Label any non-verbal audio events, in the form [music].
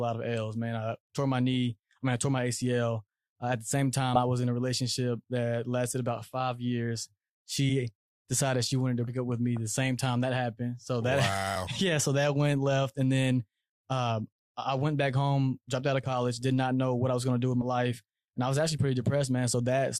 lot of L's, man. I tore my knee. I mean, I tore my ACL. Uh, at the same time, I was in a relationship that lasted about five years. She decided she wanted to break up with me the same time that happened. So that, [laughs] wow. yeah, so that went left. And then um, I went back home, dropped out of college, did not know what I was going to do with my life. And I was actually pretty depressed, man. So that